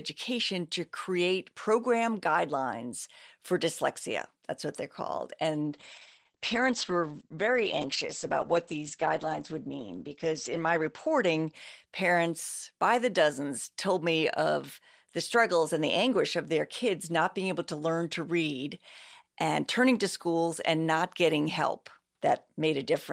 Education to create program guidelines for dyslexia. That's what they're called. And parents were very anxious about what these guidelines would mean because in my reporting, parents by the dozens told me of the struggles and the anguish of their kids not being able to learn to read and turning to schools and not getting help that made a